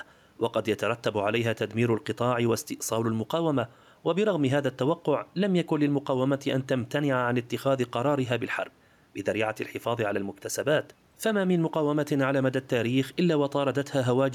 وقد يترتب عليها تدمير القطاع واستئصال المقاومه وبرغم هذا التوقع لم يكن للمقاومه ان تمتنع عن اتخاذ قرارها بالحرب بذريعه الحفاظ على المكتسبات فما من مقاومه على مدى التاريخ الا وطاردتها هواجس